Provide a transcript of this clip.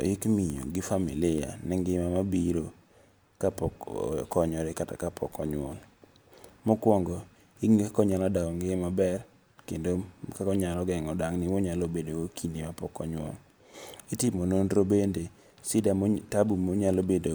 ik miyo gi familia ne ngima mabiro kapok okonyore kata kapok onyuol. Mokuongo ing'iyo kaka onyalo dago ngima maber kendo kaka onyalo geng'o dang ni monyalo bedogo kinde mapok onyuol. Itimo nonro bende shida tabu monyalo bedo